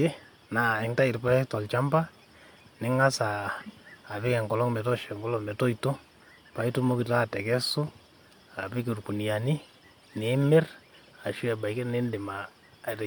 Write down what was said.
naa intau irpaek tolchamba ning'asa apik enkolo'ng metoosho enkolong metoito paa itumoki taa atekesu aapik ilkuniani nimirr arashu niidim